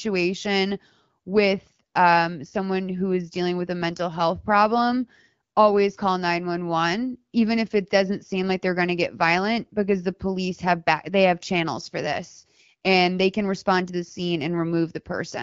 situation with um, someone who is dealing with a mental health problem always call 911 even if it doesn't seem like they're going to get violent because the police have back they have channels for this and they can respond to the scene and remove the person